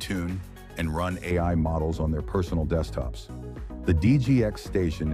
fine-tune, and run AI models on their personal desktops. The DGX Station